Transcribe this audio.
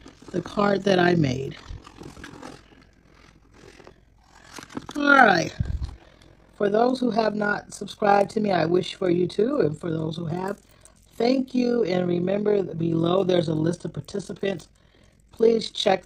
The card that I made. All right. For those who have not subscribed to me, I wish for you to. And for those who have, thank you. And remember below, there's a list of participants Please check